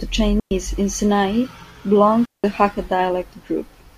the Chinese in Senai belong the Hakka dialect group.